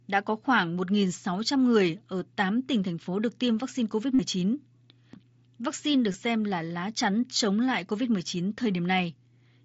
Đã có khoảng 1.600 người ở 8 tỉnh thành phố được tiêm vaccine COVID-19. Vaccine được xem là lá chắn chống lại COVID-19 thời điểm này.